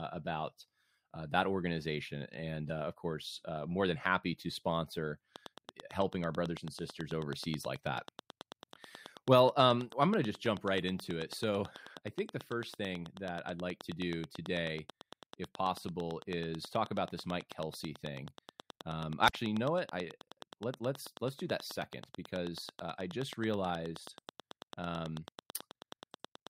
about uh, that organization. And uh, of course, more than happy to sponsor helping our brothers and sisters overseas like that. Well, um, I'm going to just jump right into it. So I think the first thing that I'd like to do today if possible, is talk about this Mike Kelsey thing. Um, actually, you know what? I let let's let's do that second because uh, I just realized um,